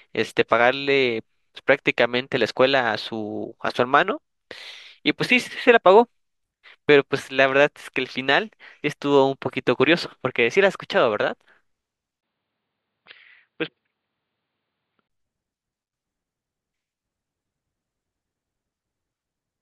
este, pagarle pues, prácticamente la escuela a su, a su hermano. Y pues sí, sí se la pagó, pero pues la verdad es que el final estuvo un poquito curioso, porque sí la has escuchado, ¿verdad? Pues